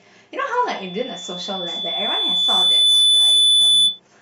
you know how like you did a social lane that everyone have sort of that striatal